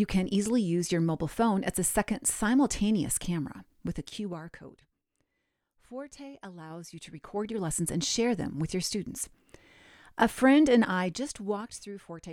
can easily use your mobile phone as a second simultaneous camera with a QR code. Forte allows you to record your lessons and share them with your students. A friend and I just walked through Forte